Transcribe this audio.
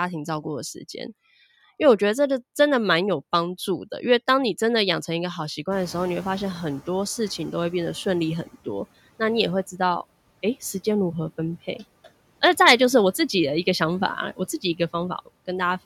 庭照顾的时间，因为我觉得这个真的蛮有帮助的。因为当你真的养成一个好习惯的时候，你会发现很多事情都会变得顺利很多。那你也会知道，诶，时间如何分配。而再来就是我自己的一个想法，我自己一个方法跟大家